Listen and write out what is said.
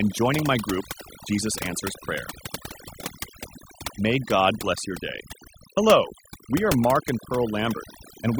and joining my group, Jesus Answers Prayer. May God bless your day. Hello, we are Mark and Pearl Lambert, and